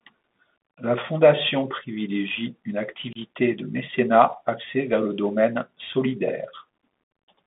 La Fondation privilégie une activité de mécénat axée vers le domaine solidaire.